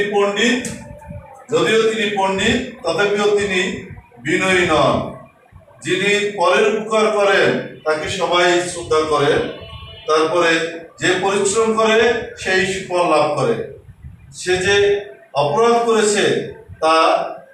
পণ্ডিত যদিও তিনি পণ্ডিত তথাপিও তিনি বিনয়ী নন যিনি পরের উপকার করেন তাকে সবাই শ্রদ্ধা করে তারপরে যে পরিশ্রম করে সেই সুফল লাভ করে সে যে অপরাধ করেছে তা